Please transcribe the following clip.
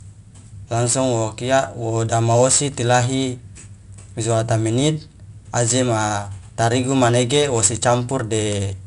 langsung okia wodama osi tilahi joata menit aje ma tarigu manege wosi campur de